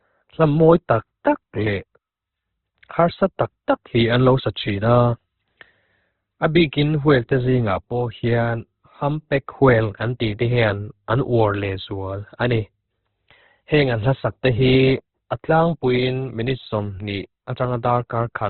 lam moi tak tak le, har sa tak tak hi an lo sa chida. Abikin huel tezi ngapo hean, hampek huel an ti tehen, an uor le sua, ani. Hei an lasak tehi, atlangpuin menitsom ni atangadarkar khat